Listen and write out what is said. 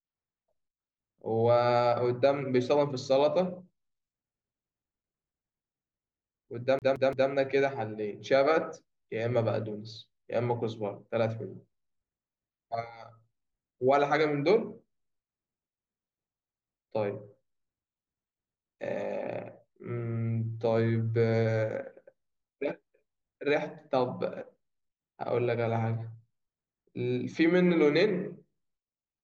وقدام بيستخدم في السلطة قدامنا كده حلين شبت يا إما بقدونس يا إما كزبرة ثلاث منهم ولا حاجة من دول؟ طيب آه... مم، طيب آه... ريحة طب هقول لك على حاجة ال- في منه لونين